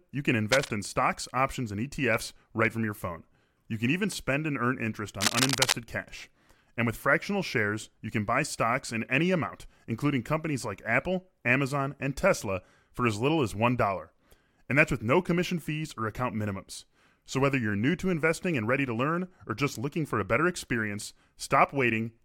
you can invest in stocks, options, and ETFs right from your phone. You can even spend and earn interest on uninvested cash. And with fractional shares, you can buy stocks in any amount, including companies like Apple, Amazon, and Tesla, for as little as $1. And that's with no commission fees or account minimums. So, whether you're new to investing and ready to learn, or just looking for a better experience, stop waiting